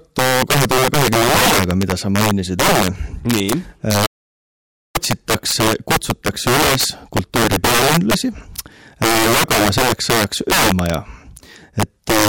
Tartu kahe tuhande kahekümne neljaga, mida sa mainisid enne. nii. Äh, otsitakse, kutsutakse üles kultuuri pealinlasi äh, jagama selleks ajaks öömaja. et,